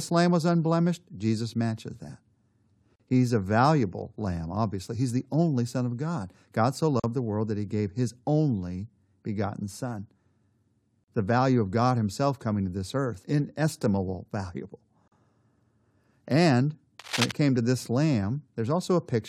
lamb was unblemished, Jesus matches that. He's a valuable lamb, obviously. He's the only Son of God. God so loved the world that he gave his only begotten Son. The value of God himself coming to this earth, inestimable valuable. And when it came to this lamb, there's also a picture